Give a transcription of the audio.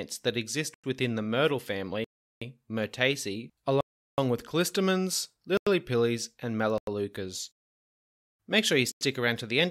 that exist within the myrtle family, Myrtaceae, along with callistemons, lily pillies, and melaleucas. Make sure you stick around to the end